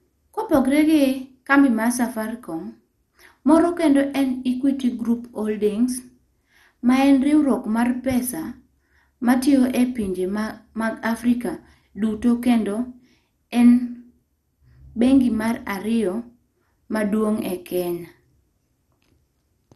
ko opogre gi kambi mar safaricom, moro kendo en equity group holdings ma en riwruok mar pesa ma tiyo e pinje mag Afrika duto kendo en bengi mar ariyo maduong' e Kenya.